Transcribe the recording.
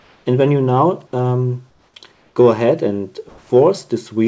And when you now um, go ahead and force this